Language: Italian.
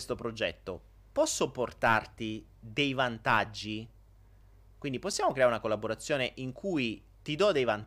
questo progetto, posso portarti dei vantaggi? Quindi possiamo creare una collaborazione in cui ti do dei